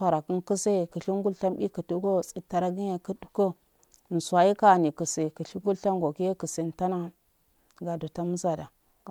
suwaeakn kuse kashingal tanbi kutungo tsitaragi ya kutko mourage kane kuse kushigo taangoga yekusen tana gado tan suna